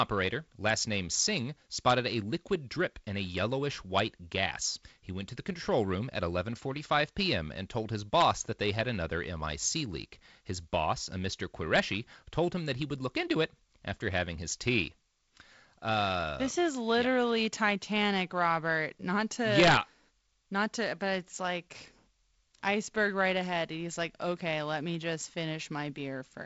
operator, last name Singh, spotted a liquid drip and a yellowish white gas. He went to the control room at 11:45 p.m. and told his boss that they had another MIC leak. His boss, a Mr. Qureshi, told him that he would look into it after having his tea. Uh, this is literally yeah. Titanic, Robert. Not to yeah, not to, but it's like iceberg right ahead. And he's like, okay, let me just finish my beer